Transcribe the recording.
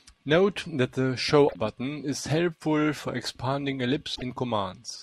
Note that the "Show button is helpful for expanding ellipses in commands.